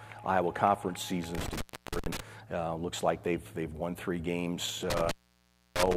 Iowa Conference seasons uh, looks like they've they've won three games